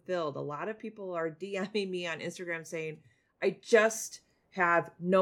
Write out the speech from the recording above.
unfulfilled, a lot of people are DMing me on Instagram saying, I just have no